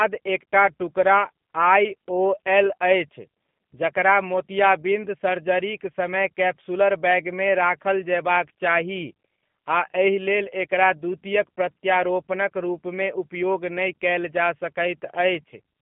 एकटा टुकड़ा आइओएल अछि, जकरा मोतियाबिन्द सर्जरीक समय कैप्सुलर बैगमे राखल जयबाक चाही आ एहिलेल एकरा द्वितीयक प्रत्यारोपणक रूपमे उपयोग नहि कयल जा सकैत अछि।